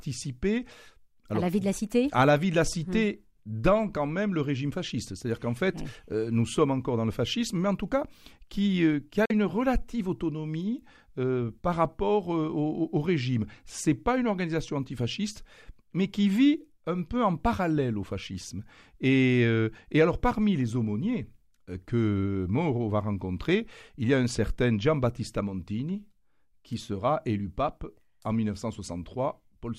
participer à la vie de la cité À la vie de la cité. Mmh. dans quand même le régime fasciste. C'est-à-dire qu'en fait, euh, nous sommes encore dans le fascisme, mais en tout cas, qui, qui a une relative autonomie par rapport au, au, régime. C'est pas une organisation antifasciste, mais qui vit un peu en parallèle au fascisme. Et, et alors, parmi les aumôniers, que Moreau va rencontrer, il y a un certain battista Montini qui sera élu pape en 1963, Paul